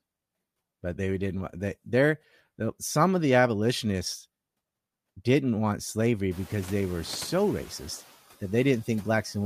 but they didn't. They they're some of the abolitionists didn't want slavery because they were so racist that they didn't think blacks and